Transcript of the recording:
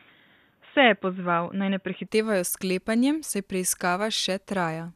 Vse je pozval, naj ne prehitevajo s sklepanjem, saj preiskava še traja.